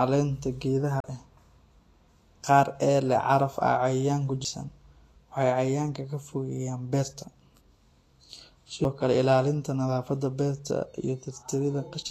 caleenta geedaha qaar ee leh caraf aan cayayaanku jeclaysan, waxay cayayaanka ka fogeeyaan beerta. Sidoo kale, ilaalinta nadaafadda beerta iyo tirtiridda